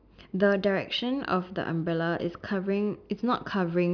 the direction of the umbrella is covering is not covering